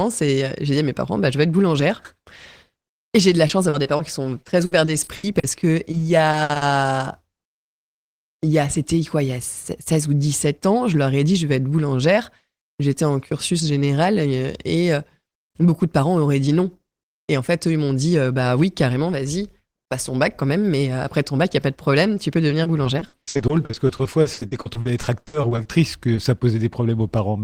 France et euh, j'ai dit à mes parents, bah, je vais être boulangère. Et j'ai de la chance d'avoir des parents qui sont très ouverts d'esprit parce que il y a. Il y a, c'était quoi, 16 ou 17 ans, je leur ai dit, je vais être boulangère. J'étais en cursus général euh, et, euh, beaucoup de parents auraient dit non. Et en fait, eux, ils m'ont dit, bah oui, carrément, vas-y son ton bac quand même, mais euh, après ton bac, il n'y a pas de problème, tu peux devenir boulangère. C'est drôle parce qu'autrefois, c'était quand on voulait être acteur ou actrice que ça posait des problèmes aux parents.